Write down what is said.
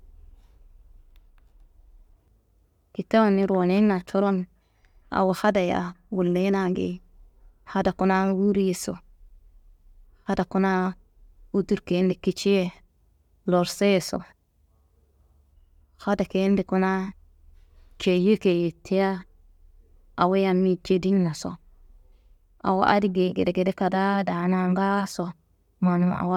Kitawuni ruwuninna coron awo hadaya gullina geyi, hada kuna nguriyeso, hada kuna wudur keyende kiciye, lorsoyeso, hada keyende kuna keyiye keyetea awo yammi jedinnaso awo adi geyi gedegede kadaa daana ngaaso manum awo